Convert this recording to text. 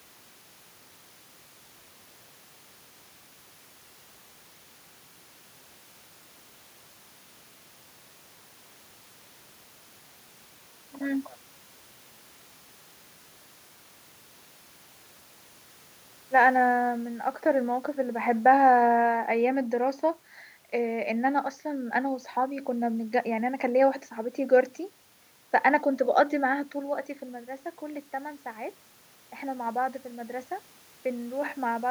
لا انا من اكتر المواقف اللي بحبها ايام الدراسه إيه، ان انا اصلا انا واصحابي كنا بنج... يعني انا كان ليا واحده صاحبتي جارتي فانا كنت بقضي معاها طول وقتي في المدرسه كل الثمان ساعات احنا مع بعض في المدرسه بنروح مع بعض